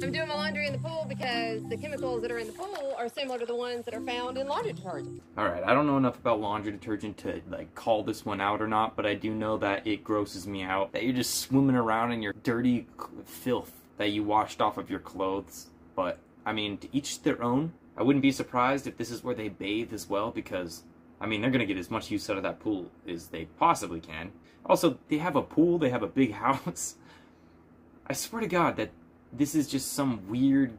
doing my laundry in the pool because the chemicals that are in the pool are similar to the ones that are found in laundry detergent. All right, I don't know enough about laundry detergent to like call this one out or not, but I do know that it grosses me out that you're just swimming around in your dirty filth that you washed off of your clothes. But I mean, to each their own. I wouldn't be surprised if this is where they bathe as well because I mean, they're going to get as much use out of that pool as they possibly can. Also, they have a pool, they have a big house. I swear to God that this is just some weird